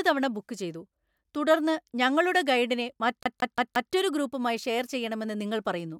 രണ്ടുതവണ ബുക്ക് ചെയ്തു, തുടർന്ന് ഞങ്ങളുടെ ഗൈഡിനെ മറ്റൊരു ഗ്രൂപ്പുമായി ഷെയർ ചെയ്യണമെന്ന് നിങ്ങൾ പറയുന്നു.